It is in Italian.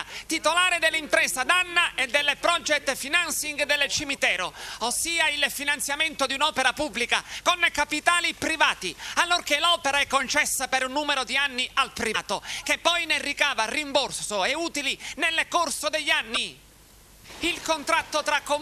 titolare dell'impresa Danna e del project financing del cimitero, ossia il finanziamento di un'opera pubblica con capitali privati, allorché l'opera è concessa per un numero di anni al privato, che poi ne ricava rimborso e utili nel corso degli anni. Il contratto tra Comune